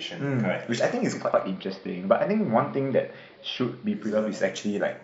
um which I think is quite interesting but I think one thing that should be preserved is actually like